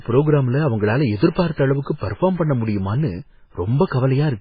புரோகிராம்ல அவங்களால எதிர்பார்த்த அளவுக்கு பெர்ஃபார்ம் பண்ண முடியுமான்னு ரொம்ப கவலையா